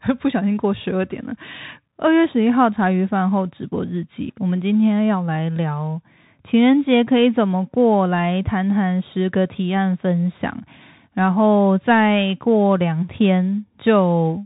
不小心过十二点了。二月十一号茶余饭后直播日记，我们今天要来聊情人节可以怎么过，来谈谈十个提案分享。然后再过两天就